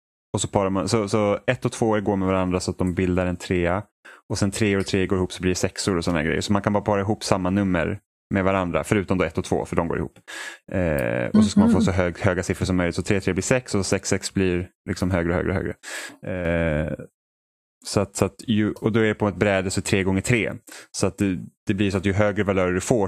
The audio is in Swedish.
Och så parar man, så, så ett och två går med varandra så att de bildar en trea. Och sen tre och tre går ihop så blir det sexor och sådana grejer. Så man kan bara para ihop samma nummer med varandra, förutom då 1 och 2 för de går ihop. Eh, och mm -hmm. så ska man få så hög, höga siffror som möjligt, så 3, 3 blir 6 och 6, 6 blir liksom högre och högre. högre. Eh, så att, så att ju, och då är det på ett bräde så 3 gånger 3 Så att det, det, blir så att ju högre valörer du får